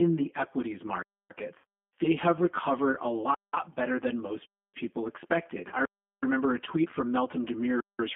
in the equities markets. They have recovered a lot better than most people expected. I remember a tweet from Meltem Demirors